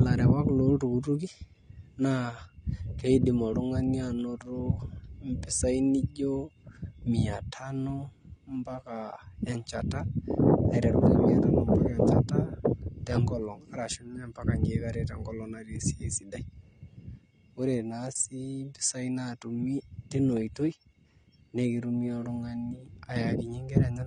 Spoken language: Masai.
ilarewan looltukutuki naa iidim oltung'ani anoto mpisaai nijio mia tano mpaka enchata tenkolong' netum sii mpaka nkejek are tenkolong' natii esiai sidai ore naa sii mpisaai naatumi tina oitoi naa kitumia oltung'ani ayakinyie nkera